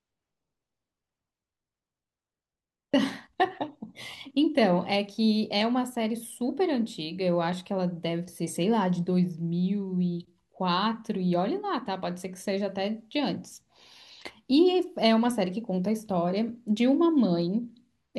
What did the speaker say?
Então, é que é uma série super antiga, eu acho que ela deve ser, sei lá, de 2004, e olhe lá, tá? Pode ser que seja até de antes. E é uma série que conta a história de uma mãe,